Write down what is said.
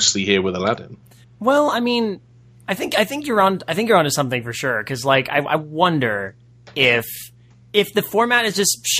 mostly here with Aladdin. Well, I mean, I think I think you're on. I think you're onto something for sure. Because like, I, I wonder if if the format has just